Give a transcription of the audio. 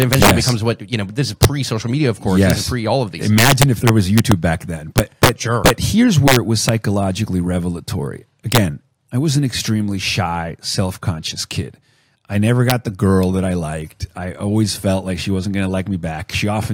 yes. becomes what you know. This is pre-social media, of course. Yes. This is pre all of these. Imagine if there was YouTube back then. But but sure. but here's where it was psychologically revelatory. Again, I was an extremely shy, self-conscious kid. I never got the girl that I liked. I always felt like she wasn't going to like me back. She often